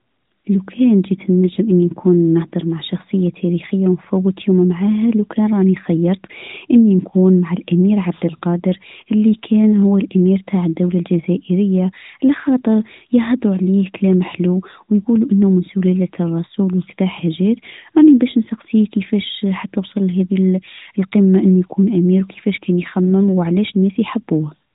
لو كان جت النجم اني نكون نحضر مع شخصية تاريخية ونفوت يوم معاها لو كان راني خيرت نكون مع الأمير عبد القادر اللي كان هو الأمير تاع الدولة الجزائرية لخاطر يدعو لي لكلام الحلو ونقولوا انه من سلاله الرسول وكده حاجات راني بش شخصيه كيفش وصل لهاد القمة انه يكون امير كيفاش كان يخمم وعلاش الناس يحبوه.